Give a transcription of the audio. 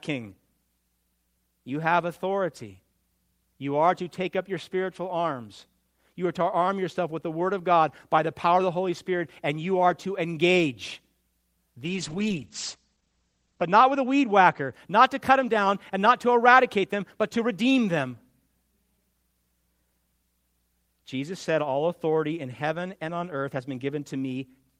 king. You have authority. You are to take up your spiritual arms. You are to arm yourself with the Word of God by the power of the Holy Spirit, and you are to engage these weeds but not with a weed whacker, not to cut them down and not to eradicate them, but to redeem them. Jesus said, All authority in heaven and on earth has been given to me.